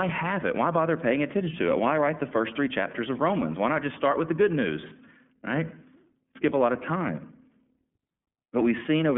have it? Why bother paying attention to it? Why write the first three chapters of Romans? Why not just start with the good news, right? Skip a lot of time. But we've seen over